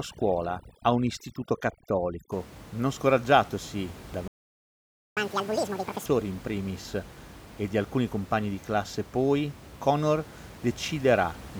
scuola a un istituto cattolico, non scoraggiatosi davanti al bullismo dei professori in primis e di alcuni compagni di classe poi, Connor deciderà, in